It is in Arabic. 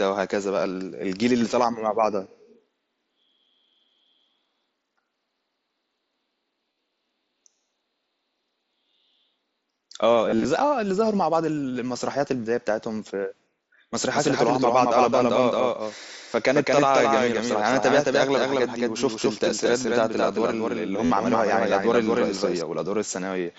وهكذا بقى ال- الجيل اللي طلع مع بعض اه اللي ز... اه اللي ظهروا مع بعض المسرحيات البدايه بتاعتهم في المسرحيات اللي طلعوها مع بعض على بند اه اه فكانت طلعه جميله بصراحه يعني انا تابعت اغلب الحاجات دي وشفت التاثيرات بتاعه الادوار ال- اللي هم عملوها يعني الادوار الرئيسيه والادوار الثانويه